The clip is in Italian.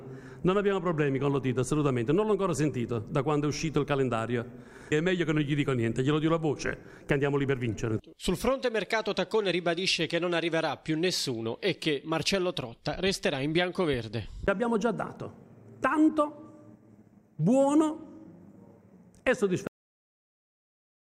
non abbiamo problemi con lo Tito, assolutamente. Non l'ho ancora sentito da quando è uscito il calendario. È meglio che non gli dico niente, glielo dirò a voce, che andiamo lì per vincere. Sul fronte mercato Taccone ribadisce che non arriverà più nessuno e che Marcello Trotta resterà in bianco-verde. Abbiamo già dato. Tanto, buono e soddisfacente.